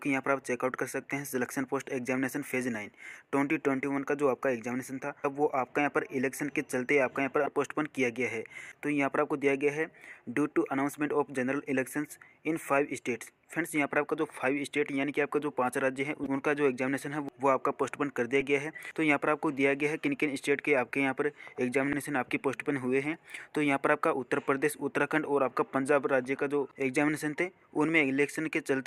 कि यहाँ पर आप चेकआउट कर सकते हैं selection post examination phase nine twenty twenty one का जो आपका एग्जामिनेशन था अब वो आपका यहाँ पर इलेक्शन के चलते आपका यहाँ पर पोस्टपोन किया गया है तो यहाँ पर आपको दिया गया है due to announcement of general election in five states friends यहाँ पर आपका जो फाइव स्टेट यानी कि आपका जो पांच राज्य है उनका जो एग्जामिनेशन है वो आपका पोस्टपोन कर दिया गया है तो यहाँ पर आपको दिया गया है किन किन स्टेट के आपके यहाँ पर एग्जामिनेशन आपके पोस्टपोन हुए हैं तो यहाँ पर आपका उत्तर प्रदेश उत्तराखंड और आपका पंजाब राज्य का जो एग्जामिनेशन थे उनमें इलेक्शन के चलते